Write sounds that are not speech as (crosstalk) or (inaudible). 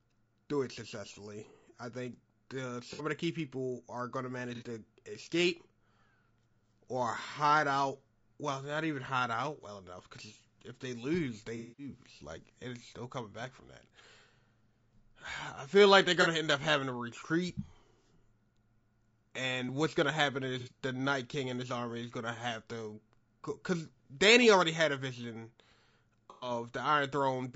do it successfully. I think the, some of the key people are going to manage to escape or hide out. Well, not even hide out well enough because if they lose, they Like, it's still coming back from that. (sighs) I feel like they're going to end up having a retreat and what's gonna happen is the Night King and his army is gonna have to, cause Danny already had a vision of the Iron Throne